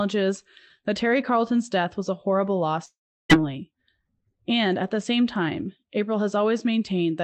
acknowledges that Terry Carlton's death was a horrible loss family. And at the same time, April has always maintained